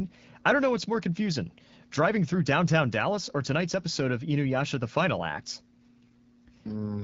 I don't know what's more confusing driving through downtown Dallas or tonight's episode of Inuyasha the Final Act. Mm.